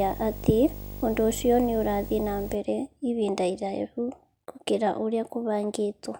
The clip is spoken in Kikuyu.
atĩ ũndũ ũcio nĩ ũrathiĩ na mbere ihinda iraihu gũkĩra ũrĩa kũbangĩtwo.